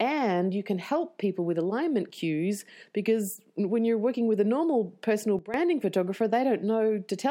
and you can help people with alignment cues because when you're working with a normal personal branding photographer they don't know to tell